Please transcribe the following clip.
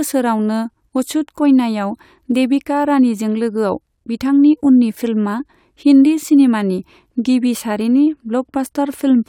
बोसोरावनो अछुत कन्यायाव देबिका रानिजों लोगोआव बिथांनि उन्नि फिल्मआ हिन्दी सिनेमानि गिबि सारिनि ब्लकबास्टार फिल्मफोरनि